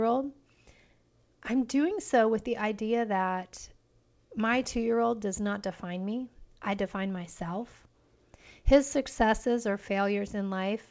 old, I'm doing so with the idea that my two year old does not define me, I define myself. His successes or failures in life